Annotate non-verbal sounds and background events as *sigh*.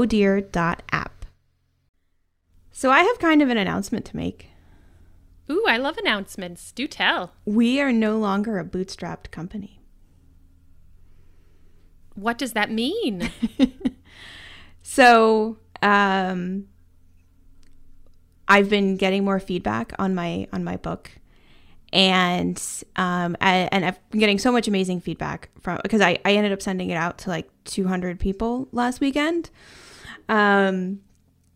ohdear.app. So, I have kind of an announcement to make. Ooh, I love announcements. Do tell. We are no longer a bootstrapped company. What does that mean? *laughs* so, um, I've been getting more feedback on my on my book and um I, and I've been getting so much amazing feedback from because I I ended up sending it out to like 200 people last weekend. Um